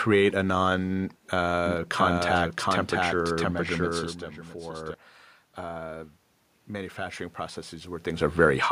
create a non uh, contact temperature measurement system for. Uh, manufacturing processes where things are very